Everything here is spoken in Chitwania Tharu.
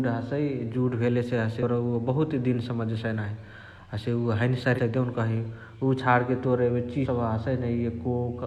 हसइ । जुड भेलेसे तोर उअ बहुते दिन सम्म ज्äसइ नाही । हसे उअ हैने सारीएसइ देउनकही । उ छणके तोर एबे चिसो सबह हसइ न इअ कोक